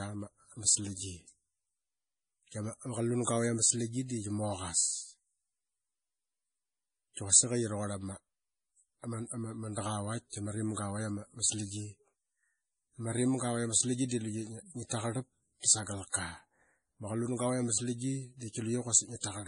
aa maslangi. Qakiama qalunga val amaslangi de yimogas. Qaki quasik ee yi raquarl ama, aman ama ranga i rim ga vai amaslangi, ama rimga vai amaslangi de luye quasik ngi taqarlap da sagalka. Manqulunu quasik ngi, ngi orl quasik taqarlap